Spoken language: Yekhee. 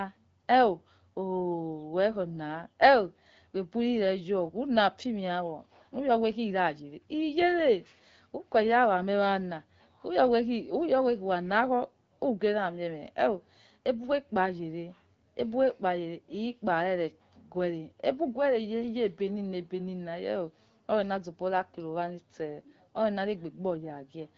oh wekho na, ghubureyo ulaphimia wo uregbe iya yare iyare ukhue yawame wana uregbe ukha lakho ukhagero wa me aibughe kpa yare aibughe kia yare ikpa rero ghuere aibughuere iyebelela ibelela oghena zobora no kiri owa lishe. khar boya